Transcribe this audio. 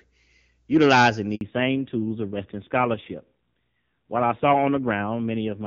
utilizing these same tools of rest and scholarship. While I saw on the ground many of